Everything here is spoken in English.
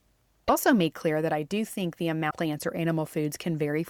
also made clear that I do think the amount plants or animal foods can vary